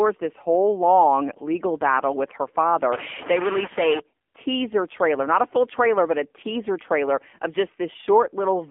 this whole long legal battle with her father. They released a teaser trailer, not a full trailer, but a teaser trailer of just this short little